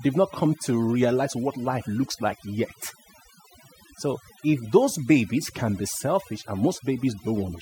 they've not come to realize what life looks like yet. So if those babies can be selfish and most babies don't want to